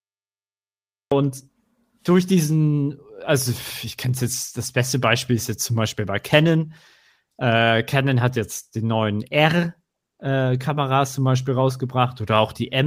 und durch diesen, also ich kenne es jetzt, das beste Beispiel ist jetzt zum Beispiel bei Canon. Äh, Canon hat jetzt die neuen R-Kameras äh, zum Beispiel rausgebracht oder auch die